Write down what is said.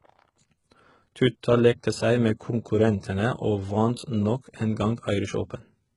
Tutta lekte seg med konkurrentene og vant nok en gang Irish Open.